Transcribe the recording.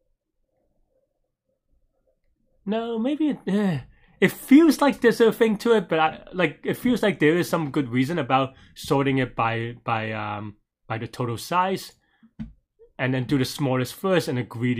No, maybe it. Eh. It feels like there's a thing to it, but I, like it feels like there is some good reason about sorting it by by um by the total size, and then do the smallest first in a greedy